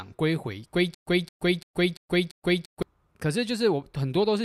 归回归正可是就是我很多都是